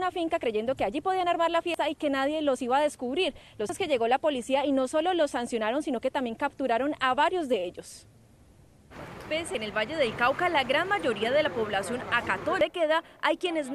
una finca creyendo que allí podían armar la fiesta y que nadie los iba a descubrir. Lo es que llegó la policía y no solo los sancionaron, sino que también capturaron a varios de ellos. Pese en el Valle del Cauca la gran mayoría de la población acató el de queda, hay quienes